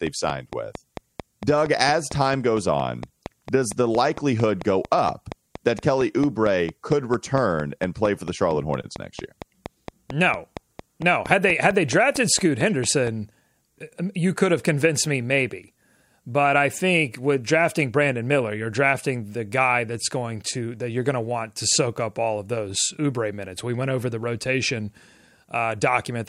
they've signed with. Doug, as time goes on, does the likelihood go up that Kelly Oubre could return and play for the Charlotte Hornets next year? No, no. Had they had they drafted Scoot Henderson, um, you could have convinced me maybe. But I think with drafting Brandon Miller, you're drafting the guy that's going to that you're going to want to soak up all of those Oubre minutes. We went over the rotation uh, document